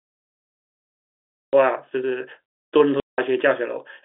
啊？比如说教学楼啊，这是多伦多学教学楼。